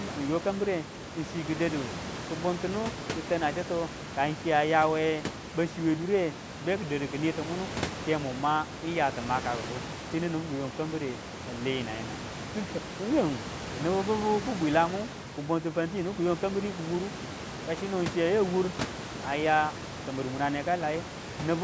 yo kambire ng chi ki dadi ki buntidu ki tana chitu, ka chiya yawe bachi we dure beku dadu ki nitu mumu ken mun ma ng yati makakiku. Ifnu nibu kiyon kambire a le yinang yinang. Kikangu, kikangu nibu bibu bibwilamu ki bunti fantiyu nibu kiyon kambiriyu ki wurru, kasino chi ya ya wur a ya kambir muna neka laiyu, nibu